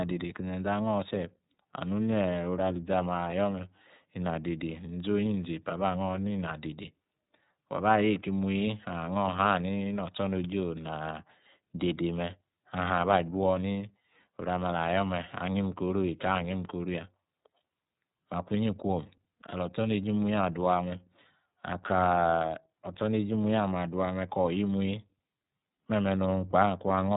dei dei kinzeze angoor sef, anunee oramo alizame ayoor me ina dei dei inzonyi inzi epa aba angoor ni na dei dei. Waah yeiki muyi ahin angoor angi aa hani notchor neijei odei odei ni me ahin abajuor ni oruame alaha yoor me angin koru, eikah agim koru ya. Makunyi ikwo malotchor neiji muyi aduame akaa ochoneiji muyi ame adua me akoor iyimuyi, meme no nu kpa akung angoor